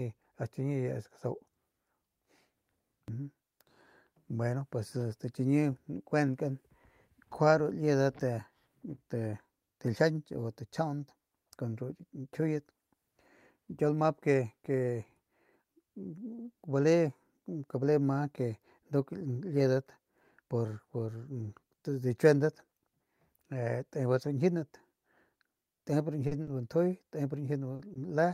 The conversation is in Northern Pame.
ast chiñi ya es gasau mj mj, bueno pues chiñi nkuenkan kjua ru liedat ta taljianky u tatchjiaunt kun ru ñkjiuyet kiau lmap ke bale kabale nduk liedat por por dichiuendat tebat riñjiunat tep rañjiun bu ntjuy tep rañjiun bu le